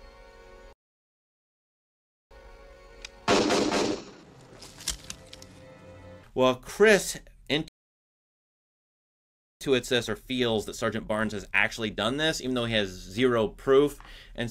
Well, Chris intuits this or feels that Sergeant Barnes has actually done this, even though he has zero proof. And